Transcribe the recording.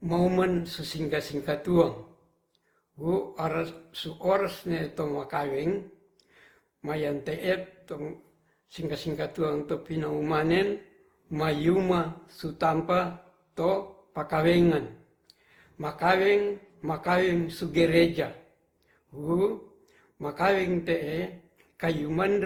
momen sosingkat singkat tuo, wu ares suores ne toma kaweng mayan te'ep tum singkat singkat tueng topino manen mayuma sutampa to pakalengan, makaweng makaweng sugereja huwuwu makaweng te'e kayu